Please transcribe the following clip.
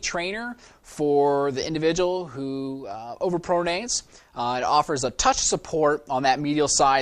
trainer for the individual who uh, overpronates. Uh, it offers a touch support on that medial side